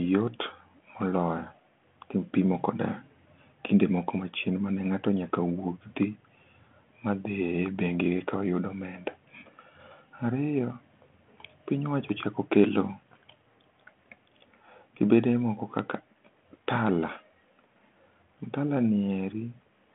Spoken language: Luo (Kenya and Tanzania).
yot moloyo kipimo kod kinde moko manchien mane ng'ato nyaka wuog dhi e bengi ekoyud omenda. Ariyo, piny owacho ochakokelo kibede moko kaka Tala. Tala nieri,